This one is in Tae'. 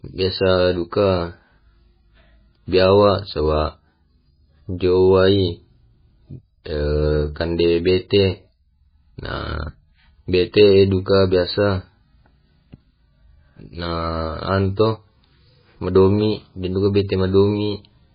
biasa duka biawak saba jo wai kande bete na bete duka biasa na anu to madomi deng duka bete madomi